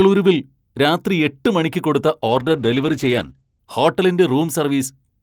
ബെംഗളൂരുവിൽ രാത്രി എട്ട് മണിക്ക് കൊടുത്ത ഓർഡർ ഡെലിവറി ചെയ്യാൻ ഹോട്ടലിന്റെ റൂം സർവീസ്